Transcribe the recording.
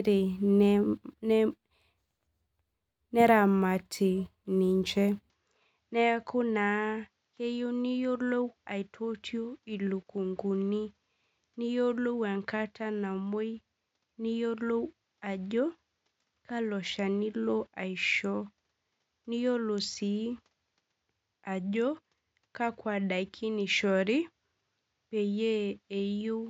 neramati ninche neeku naa keyieu niyiolou aitotio ilukunkuni niyiolou ajo kalo shani ilo aisho niyiolou sii ajo kakwa daiki eishori peeiu